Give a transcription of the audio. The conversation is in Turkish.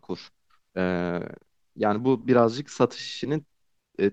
kur. Ee, yani bu birazcık satış işinin e,